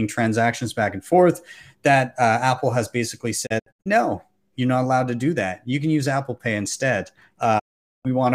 transactions back and forth. That uh, Apple has basically said, no, you're not allowed to do that. You can use Apple Pay instead uh, we want